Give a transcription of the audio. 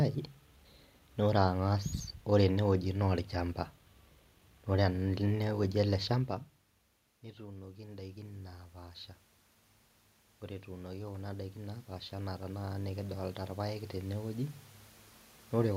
na ore angas enewueji na olchamba na ore ele shamba netuunoki ndapaasha ore etuunoki ndakini napaasha ana nikidolta irpaek tenewueji, ore